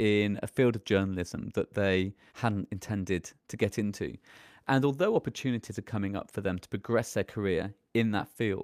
in a field of journalism that they hadn't intended to get into. And although opportunities are coming up for them to progress their career in that field.